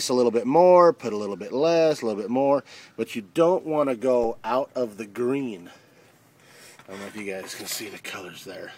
a little bit more, put a little bit less, a little bit more, but you don't want to go out of the green. I don't know if you guys can see the colors there